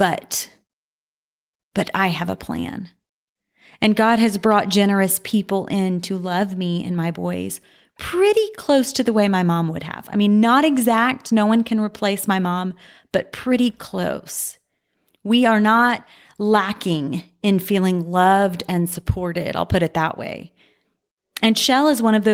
But but I have a plan. And God has brought generous people in to love me and my boys pretty close to the way my mom would have. I mean, not exact, no one can replace my mom, but pretty close. We are not lacking in feeling loved and supported, I'll put it that way. And Shell is one of